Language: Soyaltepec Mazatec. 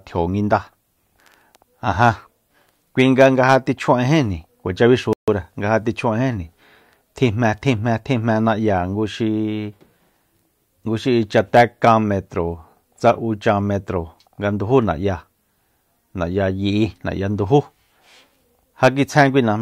tjio nguinda jajá kuinga nga ja tichju'ejínjni kuacha bixure nga ja tichju'ejíjni tjijme tjijme tjijme na'yáa nguxi- nguxi ichatékan metro tsa uchan metro nga ndujú na'yáa na'ya yi'i na'ya ndujú ja kitsjeb kui